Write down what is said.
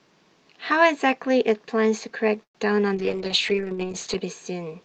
how exactly IT plans to crack down on the industry remains to be seen